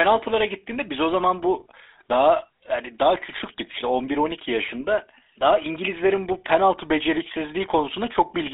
penaltılara gittiğinde biz o zaman bu daha yani daha küçüktük. İşte 11-12 yaşında daha İngilizlerin bu penaltı beceriksizliği konusunda çok